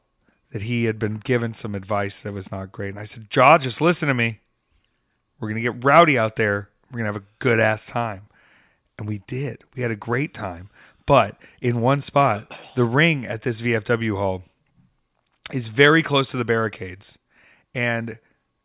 that he had been given some advice that was not great. And I said, "Jaw, just listen to me." We're going to get rowdy out there. We're going to have a good ass time. And we did. We had a great time. But in one spot, the ring at this VFW hall is very close to the barricades. And